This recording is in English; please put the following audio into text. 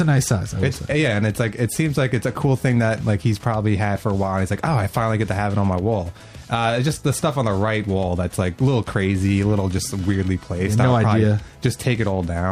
a nice size. yeah, and it's like it seems like it's a cool thing that like he's probably had for a while. He's like, oh, I finally get to have it on my wall. Uh, just the stuff on the right wall that's like a little crazy, a little just weirdly placed. No I'd idea. Just take it all down.